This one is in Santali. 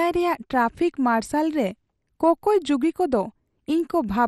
ᱨᱮᱭᱟᱜ ᱴᱨᱟᱯᱷᱤᱠ ᱢᱟᱨᱥᱟᱞ ᱨᱮ ᱠᱚᱠᱚᱭ ᱡᱩᱜᱤ ᱠᱚᱫᱚ ᱤᱧ ᱠᱚ